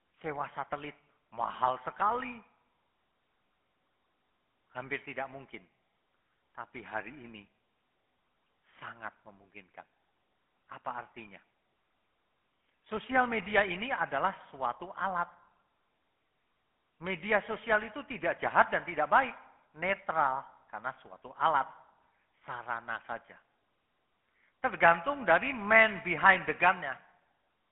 Sewa satelit mahal sekali, hampir tidak mungkin. Tapi hari ini sangat memungkinkan. Apa artinya? Sosial media ini adalah suatu alat. Media sosial itu tidak jahat dan tidak baik, netral karena suatu alat, sarana saja. Tergantung dari man behind the gun